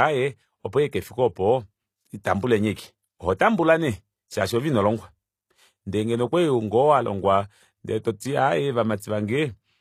aaye opo ashike kefike oopo tambuleni ashike ohotambula nee shaashi oove inolongwa ndee ngeno okwali ngoo walongwa ndee toti aaye vamati vange